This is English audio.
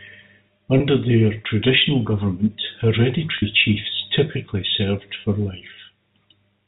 Under their traditional government, hereditary chiefs typically served for life.